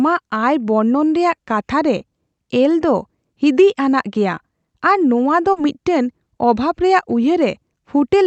ᱟᱢᱟᱜ ᱟᱭ ᱵᱚᱨᱱᱚᱱ ᱨᱮᱭᱟᱜ ᱠᱟᱛᱷᱟ ᱨᱮ ᱮᱞ ᱫᱚ ᱦᱤᱸᱫᱤᱡ ᱟᱱᱟᱜ ᱜᱮᱭᱟ, ᱟᱨ ᱱᱚᱶᱟ ᱫᱚ ᱢᱤᱫᱴᱟᱝ ᱚᱵᱷᱟᱵᱽ ᱨᱮᱭᱟᱜ ᱩᱭᱦᱟᱹᱨ ᱮ ᱯᱷᱩᱴᱮᱞ